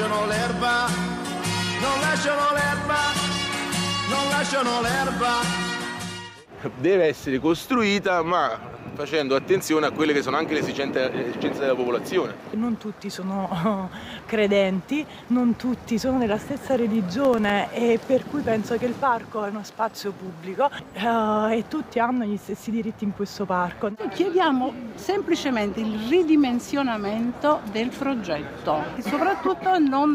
lasciano l'erba, non lasciano l'erba, non lasciano l'erba. Deve essere costruita, ma facendo attenzione a quelle che sono anche le esigenze, della popolazione. Non tutti sono credenti, non tutti sono della stessa religione e per cui penso che il parco è uno spazio pubblico eh, e tutti hanno gli stessi diritti in questo parco. Chiediamo semplicemente il ridimensionamento del progetto e soprattutto non